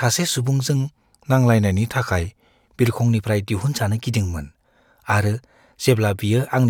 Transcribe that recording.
सासे सुबुंजों नांलायनायनि थाखाय बिरखंनिफ्राय दिहुनजानो गिदोंमोन आरो जेब्ला बियो आंनि